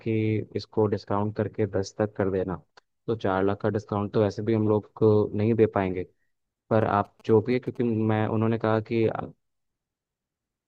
कि इसको डिस्काउंट करके दस तक कर देना तो चार लाख का डिस्काउंट तो वैसे भी हम लोग को नहीं दे पाएंगे पर आप जो भी है क्योंकि मैं उन्होंने कहा कि